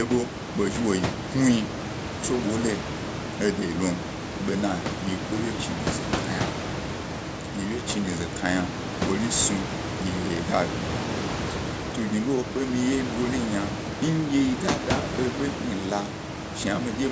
ga ḃa yi knuji tso ḃo he e deyi lom bena yi kpe wye chi nyize kayna yi wye chi nyize kayna wuri snu yi yeye ga gnaya. Tungni lo ḃondye yi ye ḃobo yna ndye yi ga da ḃondye hni la shna midye